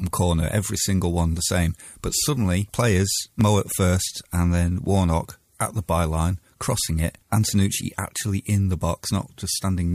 corner, every single one the same. But suddenly, players, Mo at first and then Warnock at the byline, crossing it, Antenucci actually in the box, not just standing